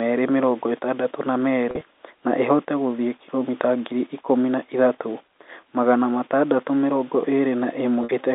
meerĩ mĩrongo ĩtandatũ na merĩ na ĩhote gũthiĩ kilomita ngiri ikũmi na ithatũ, magana matandatũ mĩrongo ĩĩrĩ na ĩmwe